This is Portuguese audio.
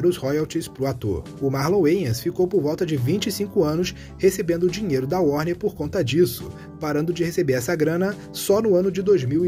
os royalties para o ator. O Marlon Wayans ficou por volta de 25 anos recebendo o dinheiro da Warner por conta disso, parando de receber essa grana só no ano de